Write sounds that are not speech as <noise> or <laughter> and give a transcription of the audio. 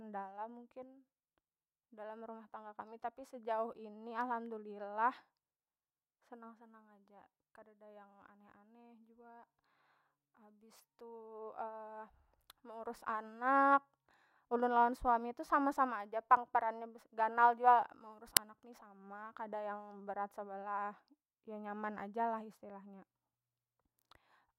kendala mungkin dalam rumah tangga kami tapi sejauh ini alhamdulilah senang- senang aja kadada yang aneh- aneh jua habis tu <hesitation> meurus anak ulun lawan suami tu sama- sama aja pang peran nya <hesitation> ganal jua meurus anak ni sama kada yang berat sebelah ya nyaman aja lah istilahnya